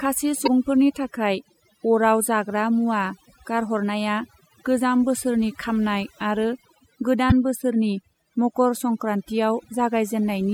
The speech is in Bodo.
माखासे सुबुंफोरनि थाखाय, अराव जाग्रा मुआ गारहरनाया गोजाम बोसोरनि खामनाय आरो गोदान बोसोरनि मकर संक्रांतिआव जागायजेननायनि